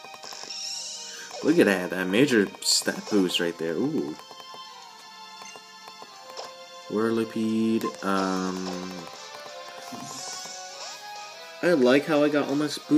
Look at that, that major stat boost right there. Ooh. Whirlipede, um... I like how I got all my